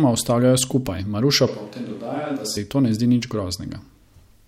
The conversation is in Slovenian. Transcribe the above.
ustavljajo skupaj, Maruša pa ob tem dodaja, da se ji to ne zdi nič groznega.